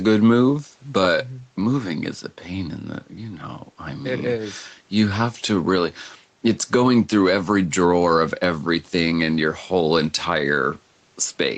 good move, but mm-hmm. moving is a pain in the you know, I mean you have to really it's going through every drawer of everything and your whole entire